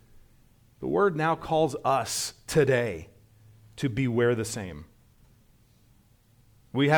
the word now calls us today to beware the same. We